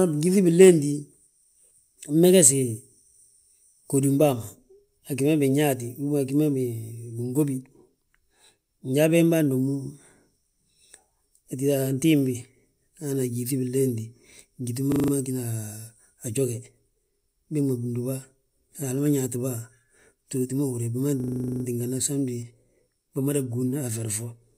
gyíŧi binléenti. Binmegesi ghódim bàa ma agi ma binyaati, uben agi ma bingóbi. Nyaa be handommu, tita antimbi hana gyíŧi binléenti, gyíŧi ma gina a joge, bég ma bindúba. Haala ñaati bà btooti ma húrin yaa, bima tíngana samindi bimada gúudna a feri fo.